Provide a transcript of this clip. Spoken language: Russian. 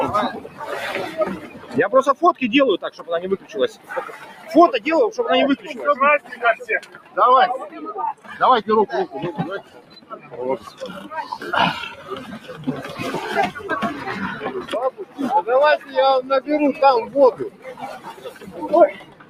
Я просто фотки делаю так, чтобы она не выключилась. Фото делаю, чтобы она не выключилась. Давай. Давайте руку, руку, руку, давайте. Вот. Бабушка, давайте я наберу там воду. Ой.